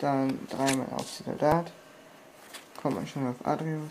Dann dreimal Aufziehsoldat. Kommt man schon auf Adrius.